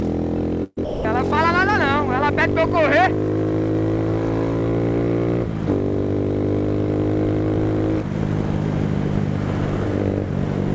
Ela fala nada não, ela pede pra eu correr.